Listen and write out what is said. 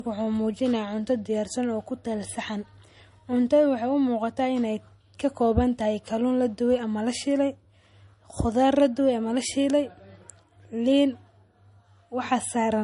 wuxu mujinaya cunta diyaarsan oo kutaal saxan. Cunto waxay u muquta inay ka qoobantahay; ka luun ladube ama lashile, qudhaar laduwe ama lashile, waxa saran